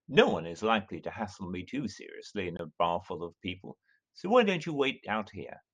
Noone is likely to hassle me too seriously in a bar full of people, so why don't you wait out here?